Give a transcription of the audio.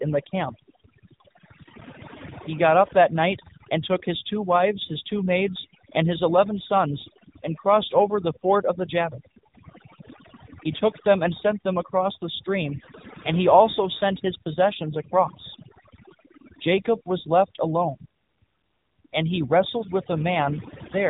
in the camp. He got up that night and took his two wives, his two maids, and his eleven sons, and crossed over the ford of the Jabbok. He took them and sent them across the stream, and he also sent his possessions across. Jacob was left alone, and he wrestled with a man there